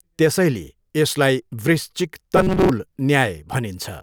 त्यसैले यसलाई वृश्चिक तण्दूल न्याय भनिन्छ।